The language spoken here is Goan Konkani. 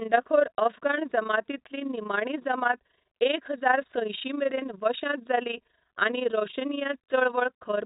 बंडखोर अफगाण जमातींतली निमाणी जमात एक हजार संयशीं मेरेन वशांत जाली आनी रोशनिया चळवळ